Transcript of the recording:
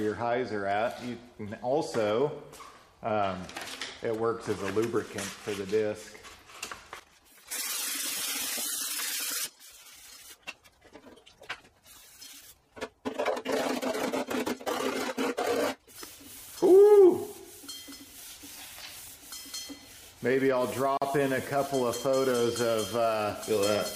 your highs are at. You can also, um, it works as a lubricant for the disc. Maybe I'll drop in a couple of photos of uh,